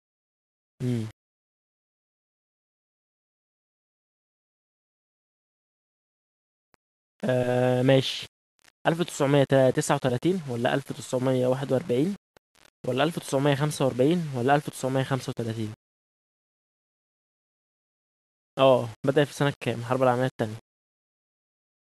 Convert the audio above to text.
امم آه ماشي 1939 ولا 1941 ولا 1945 ولا 1935 اه بدات في سنه كام الحرب العالميه الثانيه